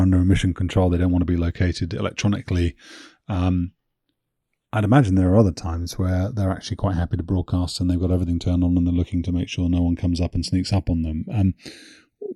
under mission control. They don't want to be located electronically. Um, I'd imagine there are other times where they're actually quite happy to broadcast and they've got everything turned on and they're looking to make sure no one comes up and sneaks up on them. Um,